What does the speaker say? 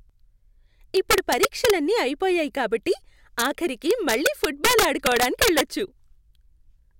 ఇప్పుడు పరీక్షలన్నీ అయిపోయాయి కాబట్టి, ఆఖరికి మళ్ళీ ఫుట్బాల్ ఆడుకోవడానికెళ్ళచ్చు.